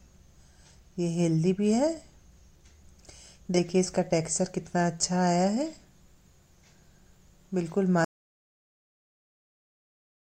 ये हेल्दी भी है देखिए इसका टेक्सचर कितना अच्छा आया है बिल्कुल